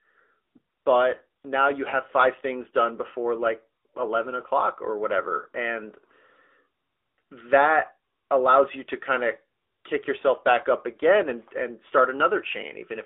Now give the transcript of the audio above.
but now you have five things done before like 11 o'clock or whatever and that allows you to kind of kick yourself back up again and and start another chain even if